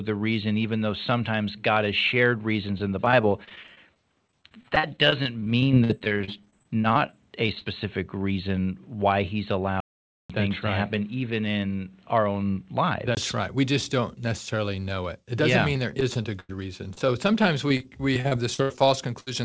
the reason, even though sometimes God has shared reasons in the Bible. That doesn't mean that there's not a specific reason why he's allowed things right. to happen, even in our own lives. That's right. We just don't necessarily know it. It doesn't yeah. mean there isn't a good reason. So sometimes we, we have this sort of false conclusion